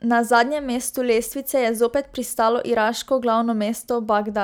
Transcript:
Na zadnjem mestu lestvice je zopet pristalo iraško glavno mesto Bagdad.